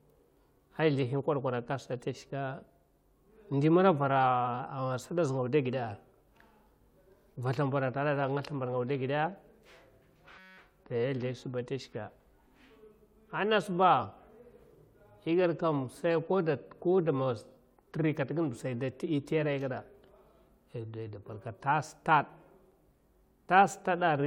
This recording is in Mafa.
a sldahi kwad kwada kahi. Sa ata shika ndi mana vera a sados nga da gida’a, va slimbada ata gada a nga slimbad nga da gida dai a sldai a ta shika anas la igad kam sai koda man tiri katba. Hera igadai, igada ide ai dou parkad tasa stad tasa stad a